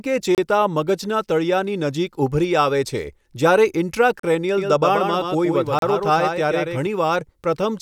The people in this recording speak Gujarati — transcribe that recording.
કે ચેતા મગજના તળિયાની નજીક ઉભરી આવે છે, જ્યારે ઇન્ટ્રાક્રેનિયલ દબાણમાં કોઈ વધારો થાય ત્યારે ઘણીવાર પ્રથમ